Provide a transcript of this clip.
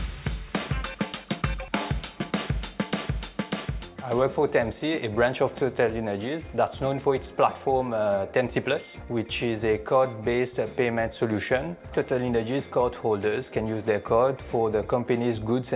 I work for TEMC, a branch of Total Energies that's known for its platform uh, Plus, which is a card-based payment solution. Total Energies card holders can use their card for the company's goods